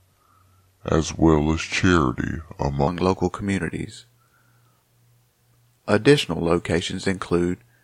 as well as charity among local communities. Additional locations include